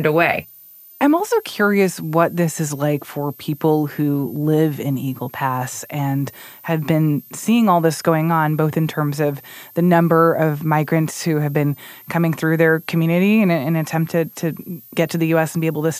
away. I'm also curious what this is like for people who live in Eagle Pass and have been seeing all this going on, both in terms of the number of migrants who have been coming through their community in an attempt to, to get to the U.S. and be able to